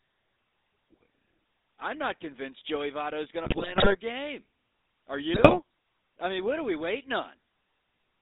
I'm not convinced Joey Votto is going to play another game. Are you? I mean, what are we waiting on?